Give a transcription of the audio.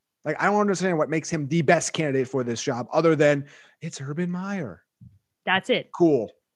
Like, I don't understand what makes him the best candidate for this job other than it's Urban Meyer. That's it. Cool.